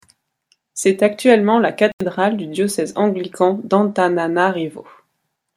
C'est actuellement la cathédrale du diocèse anglican d'Antananarivo.